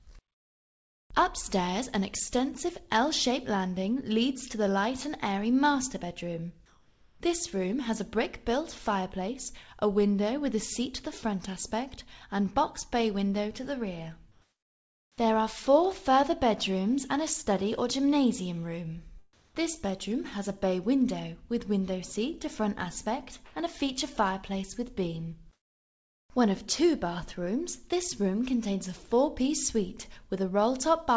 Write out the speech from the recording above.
Upstairs, an extensive L-shaped landing leads to the light and airy master bedroom. This room has a brick-built fireplace, a window with a seat to the front aspect, and box bay window to the rear. There are four further bedrooms and a study or gymnasium room. This bedroom has a bay window with window seat to front aspect and a feature fireplace with beam. One of two bathrooms, this room contains a four-piece suite with a roll-top